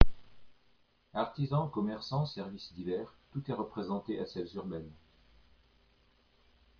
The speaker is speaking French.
Artisans, commerçants, services divers, tout est représenté à Celles-sur-Belle.